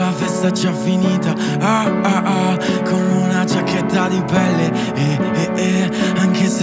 festa già finita, ah, ah, con una giacchetta di pelle, eh, eh, eh, anche se